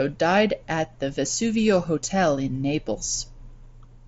died at the Vesuvio Hotel in Naples.